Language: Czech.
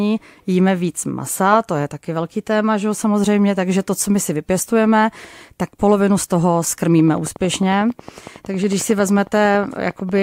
jíme víc masa, to je taky velký téma, že jo, samozřejmě, takže to, co my si vypěstujeme, tak polovinu z toho skrmíme úspěšně. Takže když si vezmete jakoby